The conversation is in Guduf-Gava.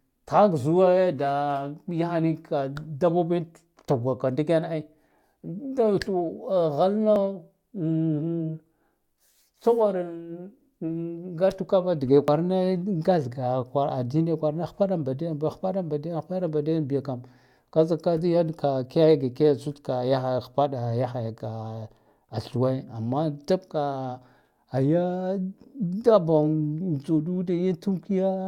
Tkhahak zuwe da yakhanin ka “da- dabbobi tuggaka ndiken ai to thu nghalno tsawar angatukava dige kwarana dik gathga “kwa adini kwarane khpaɗambadiyan biyo khpaɗam ba diyan biyo akhpaɗamba diyan biya kam ka zikka yan ka kiyegatsuk ka yakhayaka thwe amma tibka ya dabban tsuduwude ya tinkiya